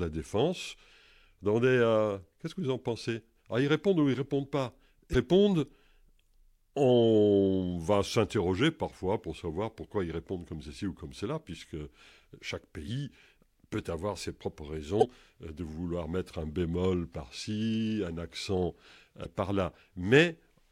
la Défense, dans des... Qu'est-ce que vous en pensez ils répondent ou ils répondent pas. répondent, on va s'interroger parfois pour savoir pourquoi ils répondent comme ceci ou comme cela, puisque chaque pays peut avoir ses propres raisons euh, de vouloir mettre un bémol par-ci, un accent par-là. Mais